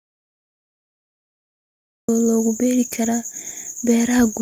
fudud loogu beeri karaa beeraha